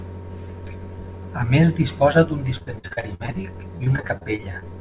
A més disposa d'un dispensari mèdic i una capella.